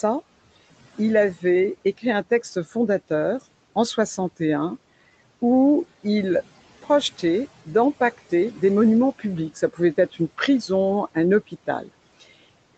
ça, il avait écrit un texte fondateur en 61 où il projetait d'empacter des monuments publics. Ça pouvait être une prison, un hôpital.